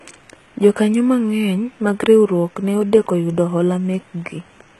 jokanyo mang'eny mag riwruok ne odeko yudo hola mekgi